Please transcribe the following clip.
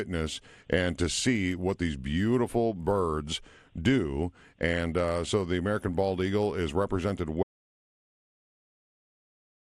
witness and to see what these beautiful birds do. And uh, so the American bald eagle is represented well